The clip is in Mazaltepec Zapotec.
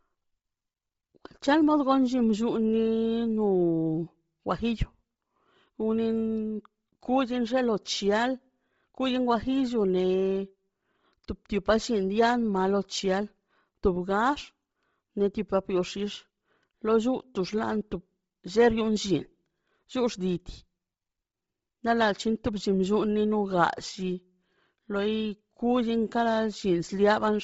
Chal no gon llin mon lluom nu guajillo unin kuxinchi lochial kwin guajillo ne tup to ba llen lian mano chial to gax netiopa xix lo llutux tlantu llerior llin llurditi nala chun lliti llunsho unigachi loi kullin karai isliaban